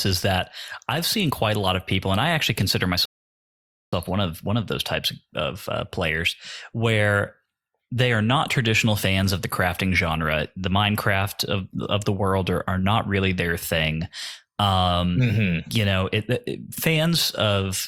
is that I've seen quite a lot of people, and I actually consider myself one of one of those types of uh, players, where they are not traditional fans of the crafting genre. The Minecraft of of the world are, are not really their thing. Um, mm-hmm. You know, it, it, fans of